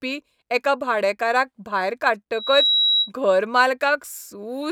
एका भाडेकाराक भायर काडटकच घरमालकाक सू